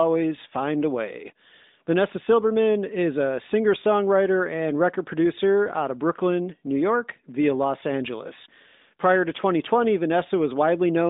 Always Find a Way. Vanessa Silberman is a singer songwriter and record producer out of Brooklyn, New York, via Los Angeles. Prior to 2020, Vanessa was widely known